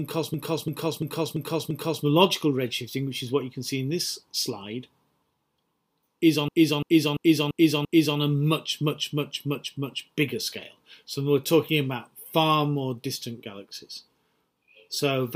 cosmological redshifting, which is what you can see in this slide, is on a much, much, much, much, much bigger scale. So we're talking about far more distant galaxies. So